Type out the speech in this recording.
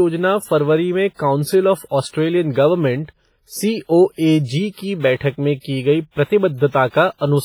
योजना फ़रवरी में council of Australian government, COAG की बैठक में की गई प्रतिबद्धता का